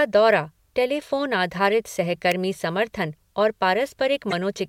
दौरा, टेलीफोन आधारित सहकर्मी समर्थन और पारस्परिक मनोचिकित्सा